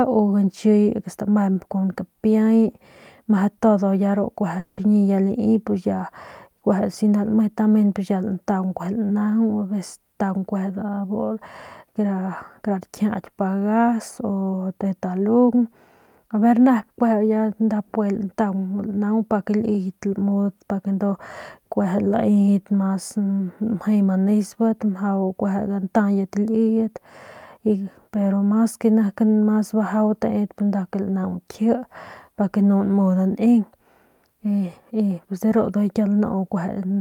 u gañchiy stamemp kun kapiay meje todo ya chiñi ya lai pus ya kueje si ya lame tamen pus ya lantaung nda naung pus stataung kara kjiaki pagas u de talung ver nep nda kueje